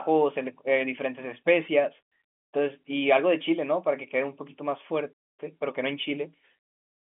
ajo, se le- eh, diferentes especias, entonces, y algo de chile, ¿no? Para que quede un poquito más fuerte, pero que no en